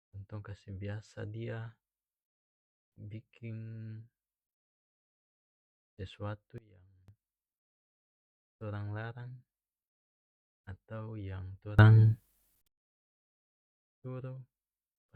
kong tong kase biasa dia biking sesuatu yang torang larang atau yang torang suru